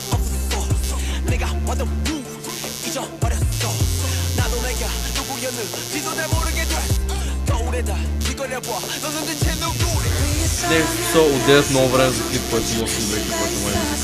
Не, so, отделят много време за клип, който може да бъде клип, който е може да